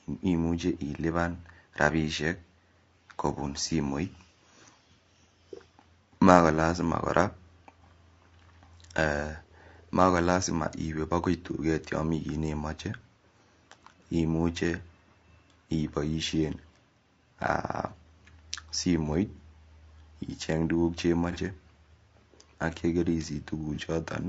imuche ilipan rapishek kopun simoit makolasima kora iwe akoi tuket yo mikit nemoche imuche iboishen simoit icheny tukuk chemoche akye kerisich tukuk choton